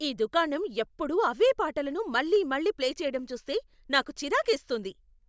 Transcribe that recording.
ఈ దుకాణం ఎప్పుడూ అవే పాటలను మళ్లీ మళ్లీ ప్లే చేయడం చూస్తే నాకు చిరాకేస్తుంది.